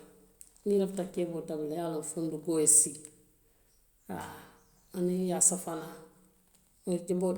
niŋ i lafita i lafita ceeboo tabi la, i ye a batu suntukuŋo ye sii haa aniŋ yaasa fanaŋ